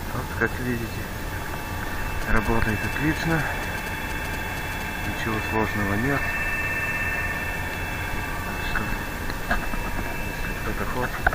как видите работает отлично ничего сложного нет так что если кто-то хочет